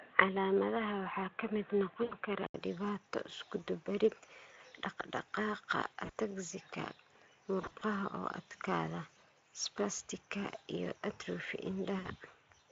Calaamadaha waxaa ka mid noqon kara dhibaato iskudubarid dhaqdhaqaaqa (ataxika); murqaha oo adkaada (spastika); iyo atrophy indhaha.